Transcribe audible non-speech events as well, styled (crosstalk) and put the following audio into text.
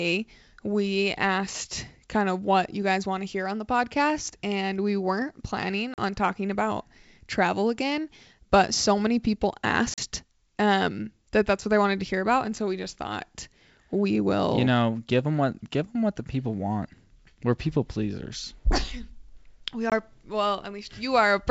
we asked kind of what you guys want to hear on the podcast, and we weren't planning on talking about travel again, but so many people asked um, that that's what they wanted to hear about, and so we just thought we will, you know, give them what give them what the people want. We're people pleasers. (coughs) we are well, at least you are a